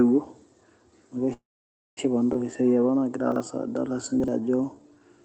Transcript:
intoiwuo amu keshipa tesiai apa nagira aas edolita siinche ajo